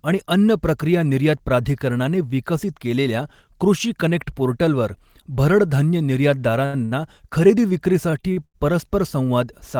आणि अन्न प्रक्रिया निर्यात प्राधिकरणाने विकसित केलेल्या कृषी कनेक्ट पोर्टलवर भरड धान्य निर्यातदारांना खरेदी विक्रीसाठी परस्पर संवाद